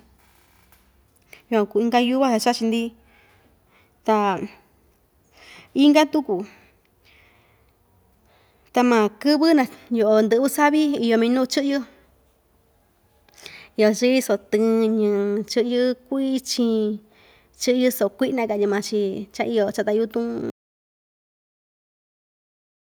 yukuan kuu inka yuva cha chachi‑ndi, ta inka tuku ta maa kɨvɨ naa yoꞌo ndɨꞌvɨ savi iyo minuu chiꞌyɨ iyo chiꞌyɨ soꞌo tɨñɨ chɨꞌyɨ kuichin chɨꞌyɨ soꞌo kuina katyi maa‑chi cha iyo chata yutun kuaꞌa‑ndi